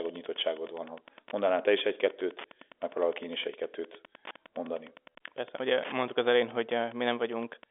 nyitottságod van. Ha mondanál te is egy-kettőt, megpróbálok én is egy-kettőt mondani. Persze, ugye mondtuk az elén, hogy mi nem vagyunk